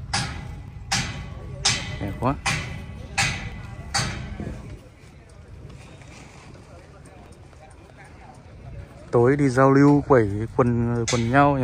Đẹp quá tối đi giao lưu quẩy quần quần nhau